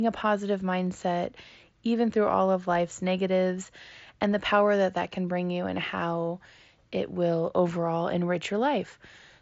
a positive mindset, even through all of life's negatives, and the power that that can bring you and how it will overall enrich your life.